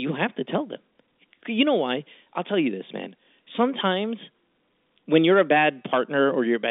you have to tell them. You know why? I'll tell you this, man. Sometimes when you're a bad partner or you're a